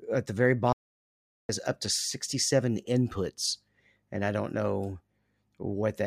at the very bottom. says up to 67 inputs, and I don't know what that